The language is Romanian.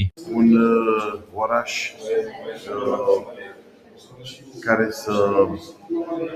Un uh, oraș uh, care să uh,